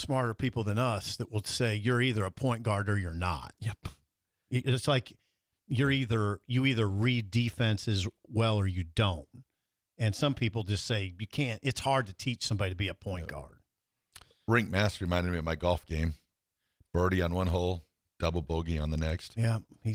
smarter people than us, that will say you're either a point guard or you're not. Yep. It's like you're either you either read defenses well or you don't. And some people just say you can't. It's hard to teach somebody to be a point yeah. guard. Rienk Master reminded me of my golf game. Birdie on one hole, double bogey on the next. Yeah, he